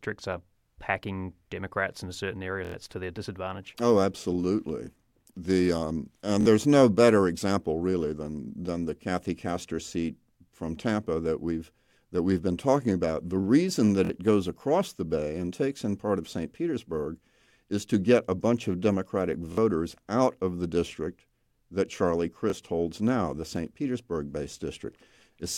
districts are packing Democrats in a certain area and that's to their disadvantage? Oh, absolutely the um, and there's no better example really than than the Kathy Castor seat from Tampa that we've that we've been talking about. The reason that it goes across the bay and takes in part of St. Petersburg is to get a bunch of Democratic voters out of the district that Charlie Crist holds now, the St. Petersburg-based district.